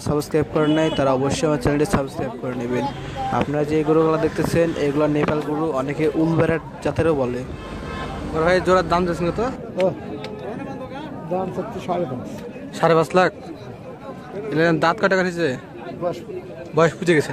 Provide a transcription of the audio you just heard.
subscribe করেন নাই তারা অবশ্যই আমার চ্যানেলটি সাবস্ক্রাইব করে নেবেন আপনারা যে গরুগুলো দেখতেছেন এগুলো নেপাল গরু অনেকে উলবেরাট জাতেরও বলে ওর ভাই জোড়ার দাম যাচ্ছেন কত দাম চাচ্ছি সাড়ে পাঁচ সাড়ে পাঁচ লাখ দাঁত কাটা কাটিছে বয়স পুজে গেছে